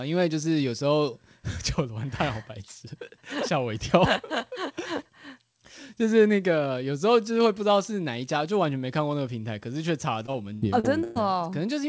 因为就是有时候叫 罗兰大人好白痴，吓我一跳。就是那个有时候就是会不知道是哪一家，就完全没看过那个平台，可是却查得到我们节目。真的，可能就是因